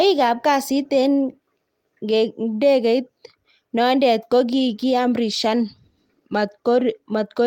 Yaik ab kasit en ngegeit nonden ko kikiamrishan mat